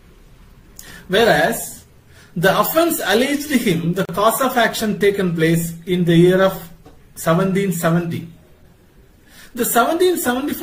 whereas the offense alleged him, the cause of action taken place in the year of 1770. The 1774